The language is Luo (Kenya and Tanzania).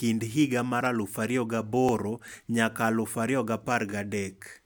kind higa mar 2008 nyaka 2013